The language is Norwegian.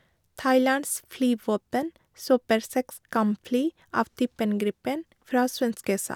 Thailands flyvåpen kjøper seks kampfly av typen Gripen fra svenske